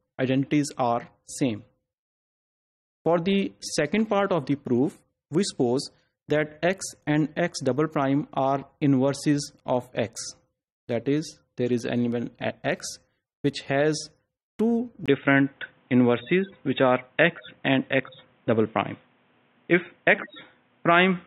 identities are same. For the second part of the proof, we suppose that x and x double prime are inverses of x. That is, there is an element x which has two different inverses which are x and x double prime if x prime